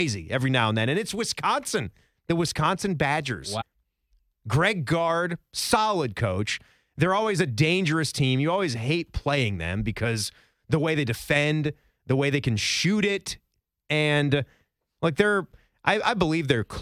crazy every now and then. And it's Wisconsin, the Wisconsin Badgers. Greg Gard, solid coach. They're always a dangerous team. You always hate playing them because the way they defend, the way they can shoot it, and like they're I, I believe they're